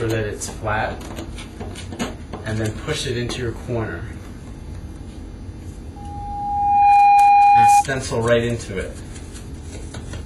that it's flat, and then push it into your corner. And stencil right into it.